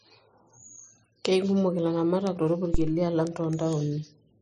Keikumo ilaramatak toorpukeli alang toontaoni.